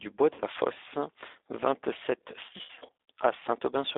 du Bois de la Fosse, vingt-sept, six cents à Saint-Aubin-sur-Gaillon